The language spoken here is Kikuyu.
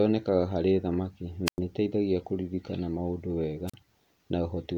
yonekaga harĩ thamaki na nĩ ĩteithagia kũririkana maũndũ wega na ũhoti